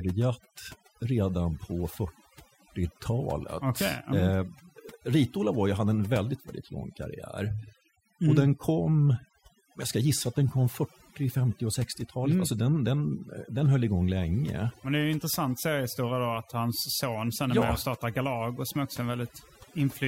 börjat redan på 40-talet. Okay. Mm. Eh, Ritola var ju, hade en väldigt, väldigt lång karriär. Mm. Och den kom, om jag ska gissa att den kom 40 50 och 60-talet. Mm. Alltså den, den, den höll igång länge. Men det är ju en intressant seriehistoria då att hans son sen är ja. med och startar Galago som också är en väldigt